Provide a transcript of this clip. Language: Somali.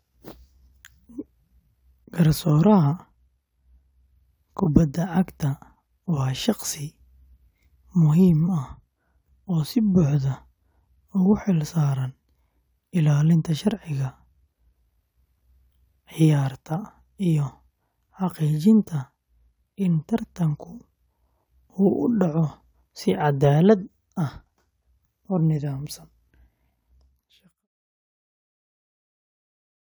Garsooraha kubadda cagta waa shaqsi muhiim ah oo si buuxda ugu xil-saaran ilaalinta sharciga ciyaarta iyo xaqiijinta in tartanku u dhaco si cadaalad ah oo nidaamsan. Shaqada garsooraha